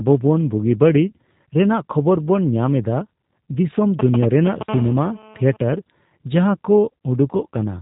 ᱟᱵᱚ ᱵᱚᱱ ᱵᱩᱜᱤ ᱵᱟᱹᱲᱤᱡ ᱨᱮᱱᱟᱜ ᱠᱷᱚᱵᱚᱨ ᱵᱚᱱ ᱧᱟᱢ ᱮᱫᱟ ᱫᱤᱥᱚᱢ ᱫᱩᱱᱤᱭᱟᱹ ᱨᱮᱱᱟᱜ ᱥᱤᱱᱮᱢᱟ ᱛᱷᱤᱭᱮᱴᱟᱨ ᱡᱟᱦᱟᱸ ᱠᱚ ᱩᱰᱩᱝᱚᱜ ᱠᱟᱱᱟ